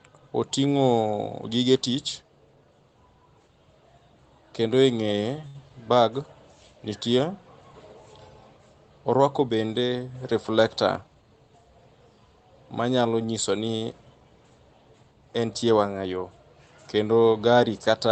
Oting'o gige tich kendo e ng'eye bag nitie, oruako bende reflector manyalo nyiso ni entie e wang'ayo kendo gari kata